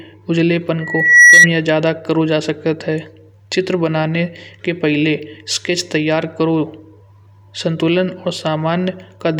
उजाले पान को कम या ज्यादा करो जा सकत हा। चित्र बनाने के पहले स्केच तैयार करो संतुलन और समान्य का